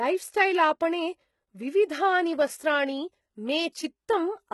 लैऴ्स्टैल् आपणे विविधानि वस्त्राणि मे चित्तम्